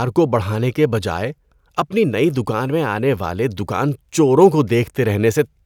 کو بڑھانے کے بجائے اپنی نئی دکان میں آنے والے دکان چوروں کو دیکھتے رہنے سے